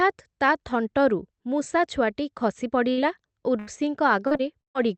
ତା’ ଥଣ୍ଟରୁ ମୂଷାଛୁଆଟି ଖସିପଡ଼ିଲା, ଓ ଋଷିଙ୍କ ଆଗରେ ପଡ଼ିଗଲା